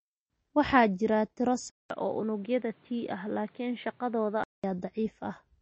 Waxaa jira tiro sare oo unugyada T ah, laakiin shaqadooda ayaa daciif ah.